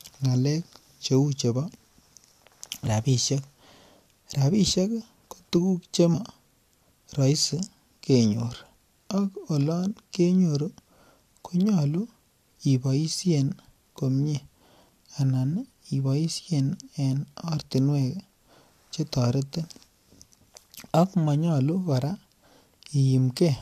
ngalek Che chebo rabisiek rabisiek ko tuguk Che moroisi kenyor ak olon kenyoru ii konyolu iboisien komie anan iboisien en ortinwek Che toretin ak manyolu kora iimge